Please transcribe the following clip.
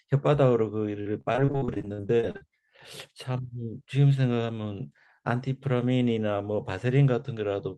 혓바닥으로 그를 빨고 그랬는데 참 지금 생각하면 안티프라민이나 뭐 바세린 같은 거라도